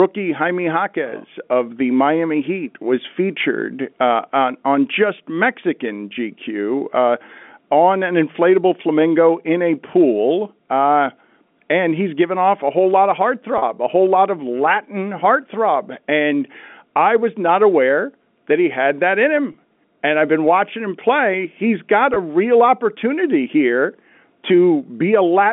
rookie Jaime Jaquez of the Miami Heat was featured uh, on, on just Mexican GQ uh, on an inflatable flamingo in a pool. and he's given off a whole lot of heartthrob, a whole lot of Latin heartthrob. And I was not aware that he had that in him. And I've been watching him play. He's got a real opportunity here to be a Latin